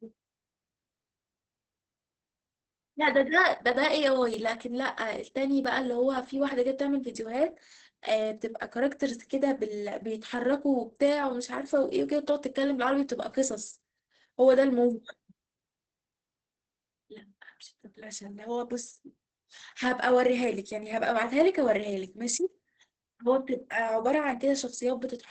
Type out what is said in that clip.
لا ده ده ده ده اي اي لكن لا التاني بقى اللي هو في واحدة جت تعمل فيديوهات آه بتبقى كاركترز كده بال... بيتحركوا وبتاع ومش عارفة وايه وكده بتقعد تتكلم بالعربي بتبقى قصص هو ده الموضوع لا مش الدبلجة اللي هو بص هبقى اوريها لك يعني هبقى ابعتها لك اوريها لك ماشي هو بتبقى عبارة عن كده شخصيات بتتحرك